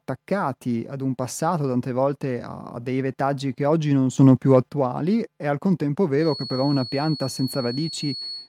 attaccati ad un passato, tante volte a, a, dei retaggi che oggi non sono più attuali, è al contempo vero che però una pianta senza radici